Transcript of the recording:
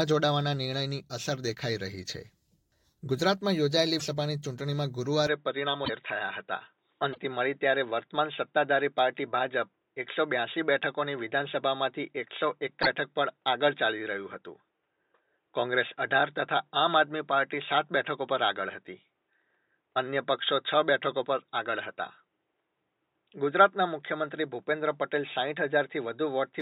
જોડાવાના નિર્ણયની અસર દેખાઈ રહી છે ગુજરાતમાં યોજાયેલી વિધાનસભાની ચૂંટણીમાં ગુરુવારે પરિણામો જાહેર થયા હતા માહિતી મળી ત્યારે વર્તમાન સત્તાધારી પાર્ટી ભાજપ એકસો બ્યાસી બેઠકોની વિધાનસભામાંથી એકસો એકાવન બેઠક પર આગળ ચાલી રહ્યું હતું કોંગ્રેસ અઢાર તથા આમ આદમી પાર્ટી સાત બેઠકો પર આગળ હતી અન્ય પક્ષો છ બેઠકો પર આગળ હતા ગુજરાતના મુખ્યમંત્રી ભૂપેન્દ્ર પટેલ સાઠ હજારથી વધુ વોટથી